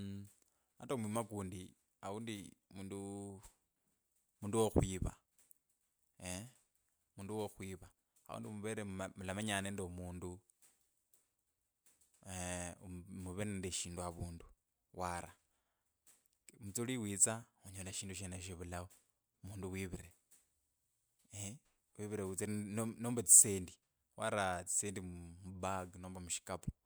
ata omwana kundi oundi mundu mundu wo khwiva mundu wo khwiva aundi mureve nende mla mulamenyanga nende omundu eee. Mureve nende shindu avundu wara mutsuli witsa onyola shindu sheneshyo shivulao, mundu wivire wivire vtsire nomba etsisendi wara etsisendi mm mbaa nomba mushikapu